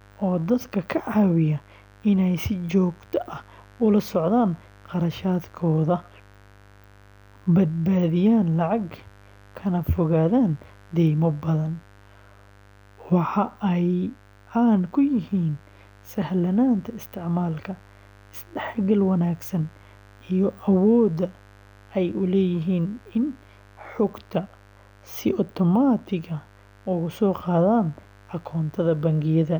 oo dadka ka caawiya inay si joogto ah ula socdaan kharashaadkooda, badbaadiyaan lacag, kana fogaadaan deymo badan. Waxa ay caan ku yihiin sahlanaanta isticmaalka, isdhexgal wanaagsan, iyo awoodda ay u leeyihiin in xogta si otomaatig ah uga soo qaadaan akoonnada bangiyada.